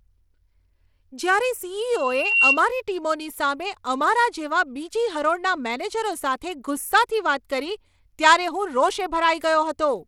જ્યારે સી.ઈ.ઓ.એ અમારી ટીમોની સામે અમારા જેવા બીજી હરોળના મેનેજરો સાથે ગુસ્સાથી વાત કરી ત્યારે હું રોષે ભરાઈ ગયો હતો.